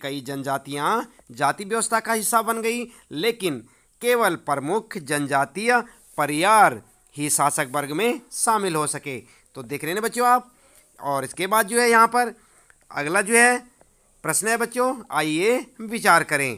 कई जनजातियां जाति व्यवस्था का हिस्सा बन गई लेकिन केवल प्रमुख जनजातीय परियार ही शासक वर्ग में शामिल हो सके तो देख रहे ना बच्चों आप और इसके बाद जो है यहाँ पर अगला जो है प्रश्न है बच्चों आइए विचार करें